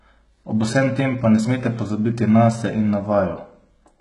Ob vsem tem pa ne smete pozabiti nase in na vaju!